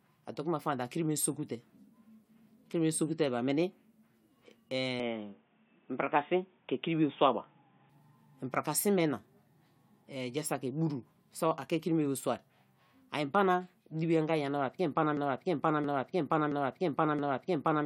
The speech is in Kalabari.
a dooki ma faan te. a krime bokute. a krime soku te. a meni inblaka bin ke kri bio sua ba. mbraka bin me na, ja saki buru so. aike krime bo sua. a mbana dibi an anga nyana wer. a piki ki mbana